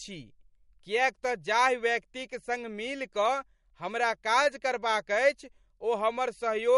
छी किएक त जाहि व्यक्तिक सङ्ग मिलि कऽ हमरा काज करबाक अछि ओ हमर सहयोग